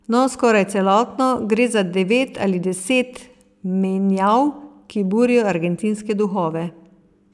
No, skoraj celotno, gre za devet ali celo deset menjav, ki burijo argentinske duhove.